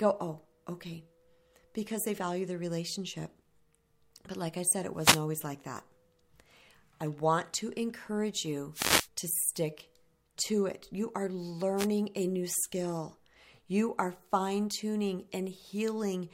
go, oh, okay, because they value the relationship. But like I said, it wasn't always like that. I want to encourage you to stick to it. You are learning a new skill. You are fine tuning and healing